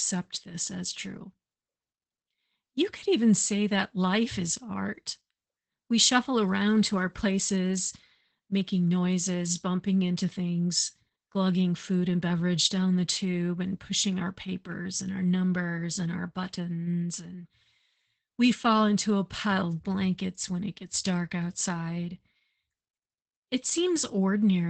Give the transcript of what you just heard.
accept this as true. You could even say that life is art. We shuffle around to our places, making noises, bumping into things, glugging food and beverage down the tube, and pushing our papers and our numbers and our buttons. And we fall into a pile of blankets when it gets dark outside it seems ordinary,